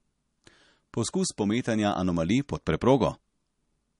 Poskus pometanja anomalij pod preprogo?